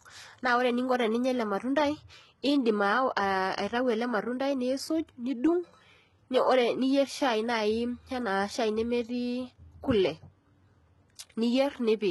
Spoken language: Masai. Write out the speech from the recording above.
naa ore eninko teninya ele matundai indim aa aitau elematundai nisuj , nidung or, niyier naji shai anaa shai nemetii kule , niyier nipik